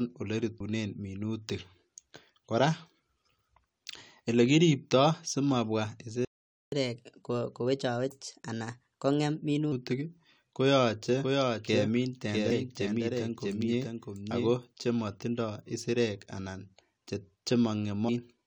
olerutunen minutik, Kora elekiriptoo simabwa isirek kowechowech anan kong'em minutik koyoche kemin tenderek chemiten komie ako chemotindo isirek anan chemong'emotin